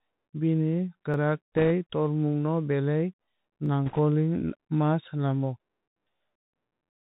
bini kwar tei tormung no belai nakolwui ma swlamu.